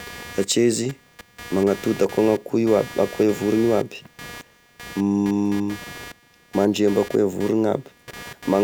satria izy! Magnatody akoa gn'akoho io aby, akô e vorony io aby! mandrembo ako e vorony io aby,